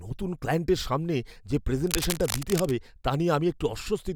নতুন ক্লায়েন্টের সামনে যে প্রেজেন্টেশনটা দিতে হবে, তা নিয়ে আমি একটু অস্বস্তিতে